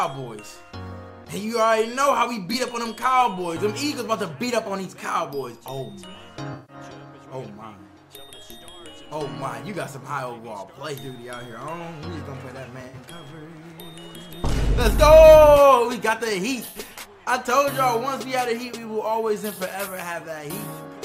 Cowboys. And you already know how we beat up on them Cowboys. Them Eagles about to beat up on these Cowboys. Oh, my. Oh, my. Oh, my. You got some high overall play duty out here. I oh, don't going to play that man cover. Let's go. We got the heat. I told y'all once we had a heat, we will always and forever have that heat